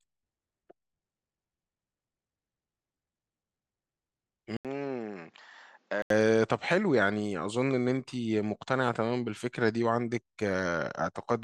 مم. آه طب حلو يعني أظن إن أنت مقتنعة تماما بالفكرة دي وعندك آه اعتقاد